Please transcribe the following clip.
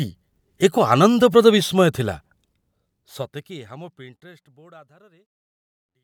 ଏକ ଆନନ୍ଦପ୍ରଦ ବିସ୍ମୟ ଥିଲା ସତେକି ଏହା ମୋ 'ପିଣ୍ଟରେଷ୍ଟ ବୋର୍ଡ' ଆଧାରରେ